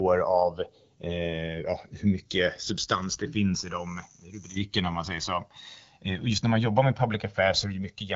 av Eh, ja, hur mycket substans det finns i de rubrikerna om man säger så. Eh, och just när man jobbar med public affairs så är det mycket